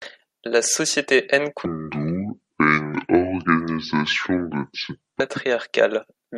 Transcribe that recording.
La société nkundu a une organisation de type patriarcal,